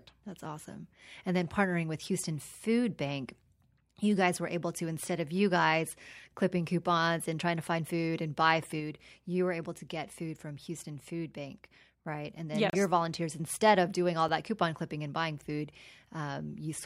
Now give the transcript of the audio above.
That's awesome. And then partnering with Houston Food Bank, you guys were able to, instead of you guys clipping coupons and trying to find food and buy food, you were able to get food from Houston Food Bank, right? And then yes. your volunteers, instead of doing all that coupon clipping and buying food, um, you